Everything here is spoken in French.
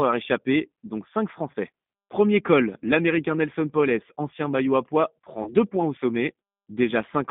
échappés, dont 5 Français. Premier col, l'Américain Nelson Paoles, ancien maillot à poids, prend 2 points au sommet. Déjà 50